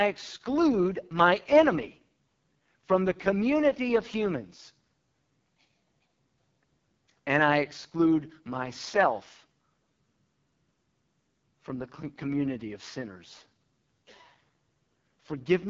exclude my enemy from the community of humans. And I exclude myself from the community of sinners. Forgiveness